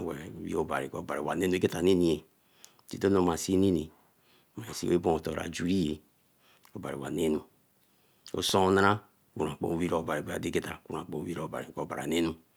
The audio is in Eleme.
wee obari ko obari owanenu agate nini eh ntito no masin nini masin botora in ajuri eh, obari na nenu. Osuun nara, weere obari wanenu,